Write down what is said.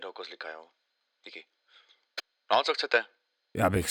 jednoho jo? Díky. No a co chcete? Já bych se